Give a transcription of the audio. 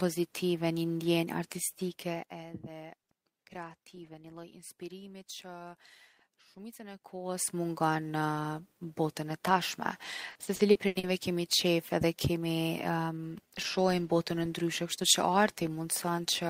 pozitive, ni ndjenj artistike edhe kreative. Ni lloj inspirimi që shumicën e kohës mungon në botën e tashme. Secili prej neve kemi qef edhe kemi shohim botën ndryshe kshtuqe arti mundson që